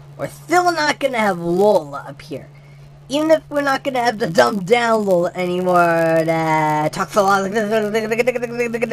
we're still not gonna have Lola appear even if we're not gonna have to dumb down lol anymore uh, talk for a lot